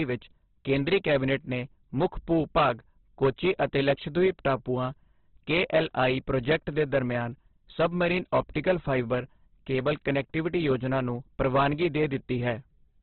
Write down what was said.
ਵਿੱਚ ਕੇਂਦਰੀ ਕੈਬਨਿਟ ਨੇ ਮੁੱਖ ਭੂ ਭਾਗ ਕੋਚੀ ਅਤੇ ਲਕਸ਼ਦ੍ਵੀਪ ਟਾਪੂਆਂ ਕੇਐੱਲਆਈ ਪ੍ਰੋਜੈਕਟ ਦੇ ਦਰਮਿਆਨ submarine optical fibre cable connectivity ਯੋਜਨਾ ਨੂੰ ਪ੍ਰਵਾਨਗੀ ਦੇ ਦਿੱਤੀ ਹੈ।